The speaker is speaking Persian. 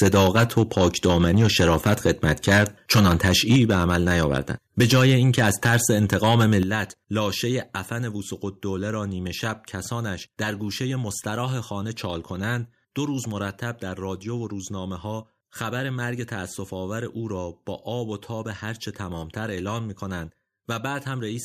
صداقت و پاکدامنی و شرافت خدمت کرد چنان تشییع به عمل نیاوردند به جای اینکه از ترس انتقام ملت لاشه افن وسق دوله را نیمه شب کسانش در گوشه مستراح خانه چال کنند دو روز مرتب در رادیو و روزنامه ها خبر مرگ تأسف آور او را با آب و تاب هرچه تمامتر اعلان می کنند و بعد هم رئیس